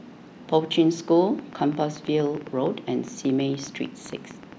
Poi Ching School Compassvale Road and Simei Street six